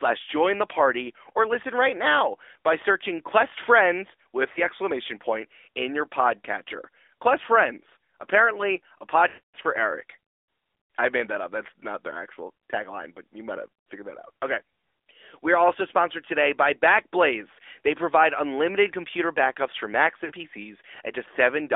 slash join the party or listen right now by searching Quest Friends with exclamation point in your podcatcher. Quest Friends, apparently a podcast for Eric. I made that up. That's not their actual tagline, but you might have figured that out. Okay. We're also sponsored today by Backblaze. They provide unlimited computer backups for Macs and PCs at just $7